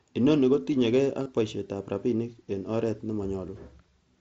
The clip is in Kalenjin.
Inoni kotinye gee ak boisietab rabinik en oret nemanyolu.